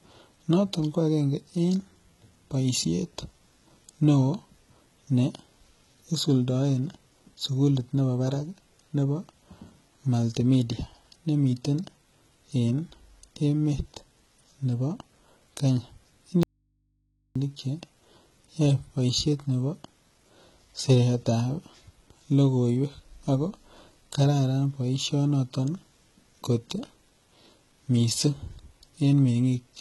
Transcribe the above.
noton ko agenge en boishet neo neisuldoen sugulit nebo barak nekekure Multimedia nemiten en emet nebo Kenya inete cheyoe boisiet nebo siretab logoiwek ako kararan boishonoton kot missing' en mengik